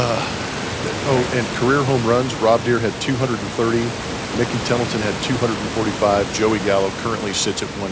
Uh, oh, right. and career home runs. Rob Deer had 230. Mickey Tettleton had 245. Joey Gallo currently sits at